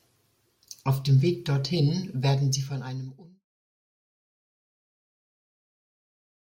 Auf den Weg dorthin werden sie von einem unbekannten Gegner angegriffen.